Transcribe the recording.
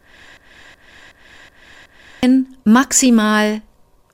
Mädchen, maximal